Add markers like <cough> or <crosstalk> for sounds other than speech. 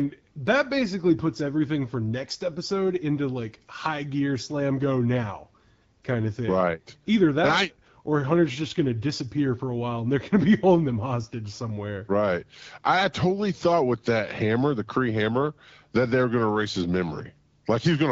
that basically puts everything for next episode into like high gear, slam go now kind of thing. Right. Either that or Hunter's just going to disappear for a while and they're <laughs> going to be holding them hostage somewhere. Right. I totally thought with that hammer, the Kree hammer, that they were going to erase his memory. Like he's going